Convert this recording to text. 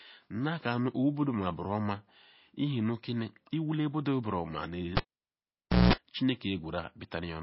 Nnaka nu owu budu buruoma buruoma iheni iwule budu buruoma ihe chineke qweru bitani